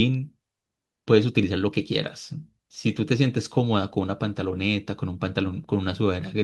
jean, puedes utilizar lo que quieras. Si tú te sientes cómoda con una pantaloneta, con un pantalón, con una sudadera